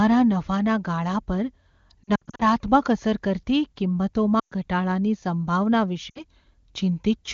નફાના ગાળા પર નકારાત્મક અસર કરતી કિંમતોમાં ઘટાડાની સંભાવના વિશે ચિંતિત